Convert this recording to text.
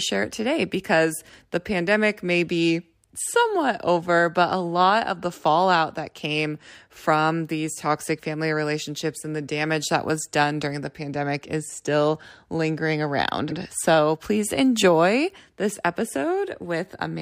reshare it today because the pandemic may be somewhat over, but a lot of the fallout that came from these toxic family relationships and the damage that was done during the pandemic is still lingering around. So please enjoy this episode with Amanda